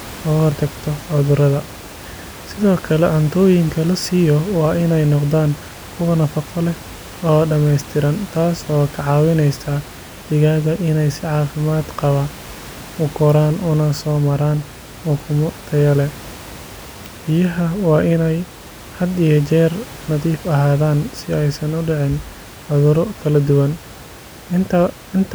hortagto cudurada. Sidoo kale, cuntooyinka la siiyo waa inay noqdaan kuwo nafaqo leh oo dhameystiran, taas oo ka caawinaysa digaagga inay si caafimaad qaba u koraan una soo saaraan ukumo tayo leh. Biyaha waa inay had iyo jeer nadiif ahaadaan, si aysan u dhicin cuduro kala duwan. Intaa